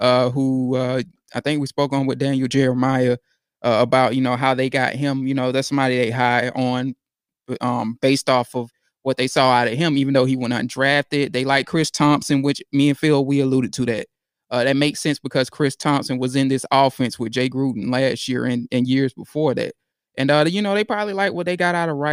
uh who uh i think we spoke on with daniel jeremiah uh, about you know how they got him you know that's somebody they high on um based off of what they saw out of him even though he went undrafted they like chris thompson which me and phil we alluded to that uh, that makes sense because Chris Thompson was in this offense with Jay Gruden last year and, and years before that. And uh, you know, they probably like what they got out of